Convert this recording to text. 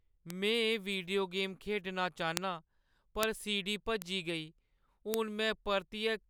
में एह् video game खेढना चाह्न्नां पर सीडी भज्जी गेई। हून में परतियै